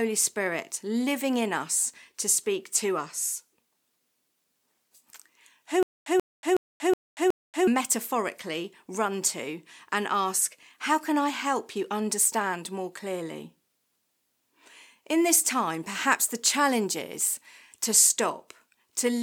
Holy Spirit living in us to speak to us? Who metaphorically run to and ask, How can I help you understand more clearly? In this time, perhaps the challenge is to stop, to